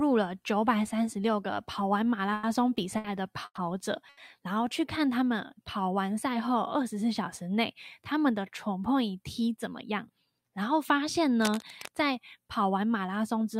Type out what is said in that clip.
录了九百三十六个跑完马拉松比赛的跑者，然后去看他们跑完赛后二十四小时内他们的球 p o i n T 怎么样。然后发现呢，在跑完马拉松之